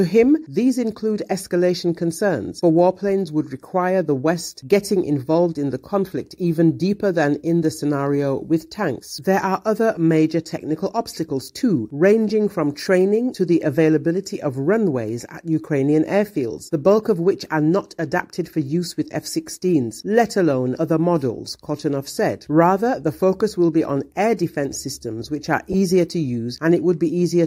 him, these include escalation concerns, for warplanes would require the West getting involved in the conflict even deeper than in the scenario with tanks. There are other major technical obstacles too, ranging from training to the availability of of runways at Ukrainian airfields, the bulk of which are not adapted for use with F 16s, let alone other models, Kortunov said. Rather, the focus will be on air defense systems, which are easier to use, and it would be easier